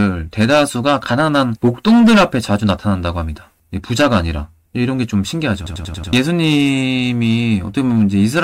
대다수가 가난한 목동들 앞에 자주 나타난다고 합니다. 부자가 아니라 이런 게 좀 신기하죠. 예수님이 어떻게 보면 이제 이스라엘